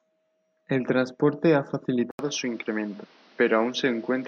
El transporte ha facilitado su incremento, pero aún se encuentra